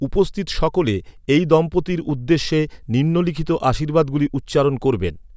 উপস্থিত সকলে, এই দম্পতির উদ্দেশ্যে নিম্নলিখিত আশীর্বাদগুলি উচ্চারণ করবেন।